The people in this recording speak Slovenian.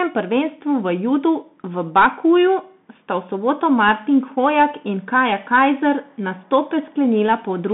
prvenstvu v judu v Bakuju sta v soboto Martin Hojak in Kaja Kajzer nastope sklenila po